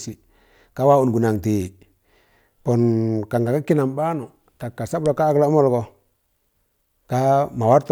ka wa ọngi nan tị yị pọn kar ga ga kịnam baanụ, tak ka sabụdgọ ka ga ag lamụlgọ ka ma war